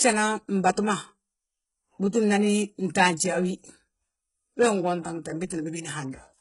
Birijanan mbatu ma, bitúmnani ntaanji a wi, wee ngontonte, binan bibin hando.